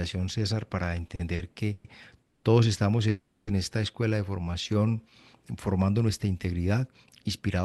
César, para entender que todos estamos en esta escuela de formación, formando nuestra integridad, inspirados